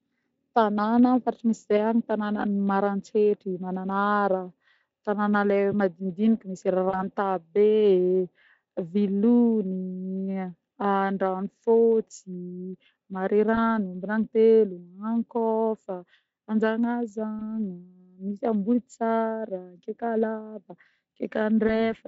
Tanagna amin'ny faritry misy zeh agny: tananan'ny Maroantsetra, Mananara, tanana le madinidiniky misy Rantabe, Vilony, Andranofôtsy, Marerano, Ambinagny telo, Ankôfa, Anjanazagna, misy Ambohitsara, Akekalava, Akeka andrefagna,